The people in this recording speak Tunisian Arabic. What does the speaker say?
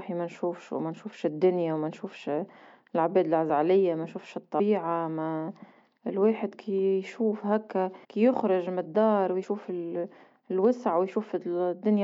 روحي ما نشوفش وما نشوفش الدنيا وما نشوفش العباد لي عزاز عليا ما نشوفش الطبيعة ما الواحد كي يشوف هاكا كي يخرج من الدار ويشوف ل- الوسع ويشوف الدنيا